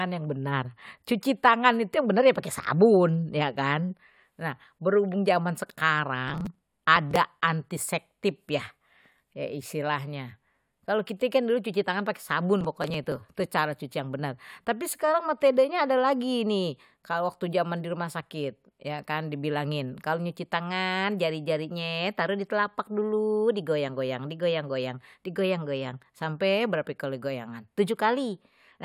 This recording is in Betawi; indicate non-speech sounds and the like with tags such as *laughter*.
yang benar cuci tangan itu yang bener ya pakai sabun ya kan, *hesitation* berhubung zaman sekarang ada antiseptik ya istilahnya kalau kita kan dulu cuci tangan pakai sabun pokoknye itu cara cuci yang benar tapi sekarang metodenya ada lagi ini kalau waktu zaman di rumah sakit ya kan dibilangin kalau nyuci tangan jari-jarinya taruh di telapak dulu digoyang-goyang digoyang-goyang digoyang-goyang sampai berapa kali goyang tujuh kali